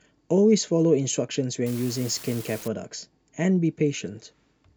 always follow instructions when using skincare products and be patient